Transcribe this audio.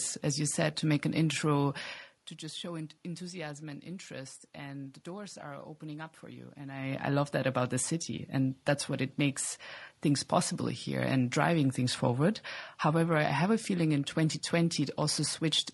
is, as you said, to make an intro, to just show enthusiasm and interest, and the doors are opening up for you. And I, I love that about the city, and that's what it makes things possible here and driving things forward. However, I have a feeling in 2020 it also switched